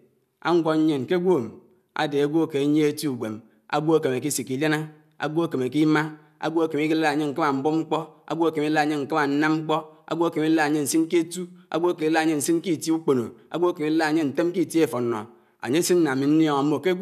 áñgwéd ñyién k’ágwóm ádé ágwó áké yíéhé éti ùgwém ágwó ákéméké ísíkí ílíáná, ágwó akéméké ímá. ágwò ákíkí íkilád ányé ñkámá mbù mkpó. ágwò ákímí úád ányé ñkámá ñnám mkpó, ágwó ákúní ílád ányé ñsín k’atú, ágwò ákímí ilád ányé ñsín kítíe ùkpònò ágwò àkìmì ilád ányé ñtém kítíe áfónó, ányésín ná ámí ñníóñó mmó k’ágwón